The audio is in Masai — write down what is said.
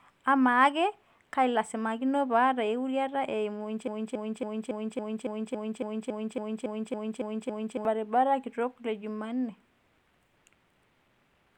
amaa ake kailasimakino paata euwuriata eimu inchembeie oltabarabara kitoka le jumanne